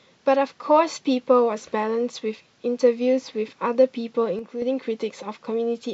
but of course people was balanced with interviews with other people including critics of community